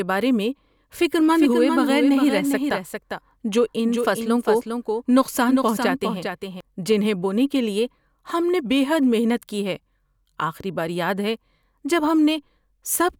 بارے میں فکرمند ہوئے بغیر نہیں رہ سکتا جو ان فصلوں کو نقصان پہنچاتے ہیں جنہیں بونے کے لیے ہم نے بے حد محنت کی ہے۔ آخری بار یاد ہے جب ہم نے سب